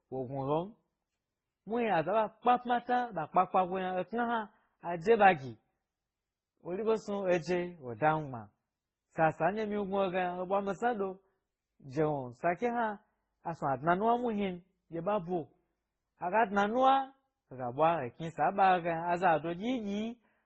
wo gnu he m, muhni aza ɓa kpa pmata, ɓa kpa kpagu yna ekna hna ga de ɓa gi wori ɓe snu eje wa damigbma sa sa nɗye mi wnu gnu he ge yna he ɓwa mi sna do jewnu sa ke hna, asnu a dna nuwna mu hnin dye ɓa bo, aga dna nuwna hega ɓwa he kni sa ɓa he ge yna, zado dyi-ɗyi,